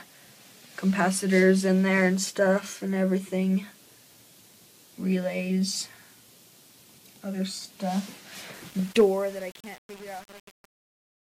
Capacitors in there and stuff and everything relays, other stuff. Door that I can't figure out how to get back on that weighs